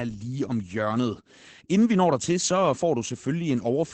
lige om hjørnet. Inden vi når dertil, så får du selvfølgelig en overflyvning